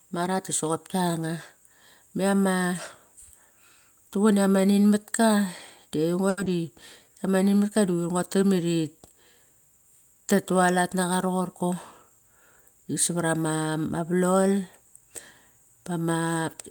rat da soqop kianga. Me ama, rituqun ama nin matka di aingo di ama nin matka di qoir nguat tram rit ta tualat naqa rorko. Isavar ama valol, ama